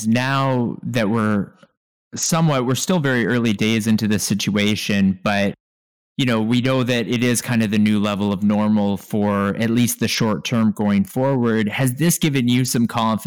now that we're somewhat, we're still very early days into this situation, but you know, we know that it is kind of the new level of normal for at least the short term going forward. Has this given you some